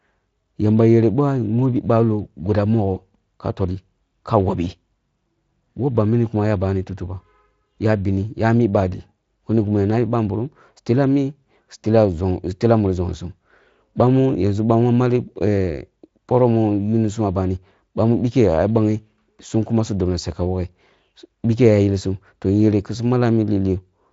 yamba yere bwa ghobi balo guda mogho ka toli, ka wubbi, wabban mini kuma ya bani tifu ba, ya beni, yami bali, mini gima ya nabi babirim, su teka mi su tela mure zongsum, bami yanʒu bami mali poroh mu yunusum ah bami, bamun beke ah ya bagheh, sum kuma su dobna suya ka woghe su, beke ah ya ya yeksum, toh yere kusu mala ah mi lile